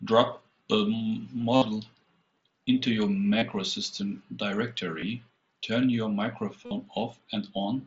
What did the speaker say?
drop a module into your MacroSystem directory, turn your microphone off and on,